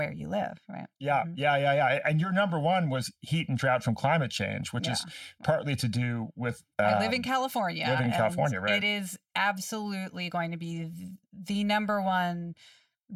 you live, right? Yeah, mm-hmm. yeah, yeah, yeah. And your number one was heat and drought from climate change, which yeah. is partly to do with. Um, I live um, in California. Live in California, right? It is absolutely going to be the number one